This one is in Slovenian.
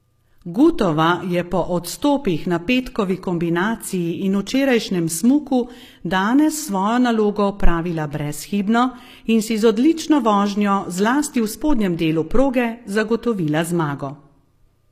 Gutova je po odstopih na petkovi kombinaciji in včerajšnjem smuku danes svojo nalogo opravila brezhibno in si z odlično vožnjo zlasti v spodnjem delu proge zagotovila zmago.